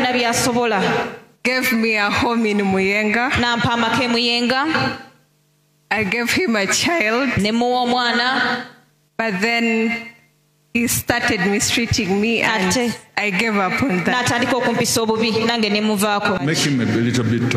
by'asobola gave me a home in muyenga nampa amaka emuyenga i gave him a child ne muwa but then he started mistreating me and I gave up on that. N'atandika okumpisa obubi nange ne muvaako. Make him a little bit